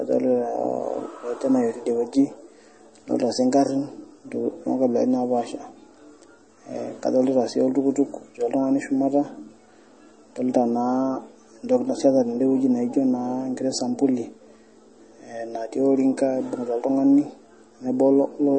kadolita orkijanai otii idie wueji, kadolita si garrin onkabilaritin napaasha, kadolita si oltukutuk otii oltung'ani shumata, adolta naa entoki nasheta tedeweji naijo naa enkiti sampuli, natii orinka ibung'ita oltung'ani lobo